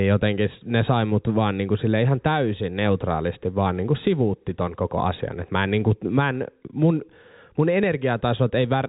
jotenkin ne sai mut vaan niinku sille ihan täysin neutraalisti, vaan niinku sivuutti ton koko asian. Et mä en, niinku, mä en, mun, mun energiatasot ei vär,